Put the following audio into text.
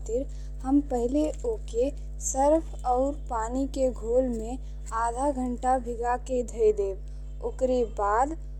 खातिर हम पहिले ओके सर्फ और पानी के घोल में आधा घंटा भिगा के धई देब। ओकरे बाद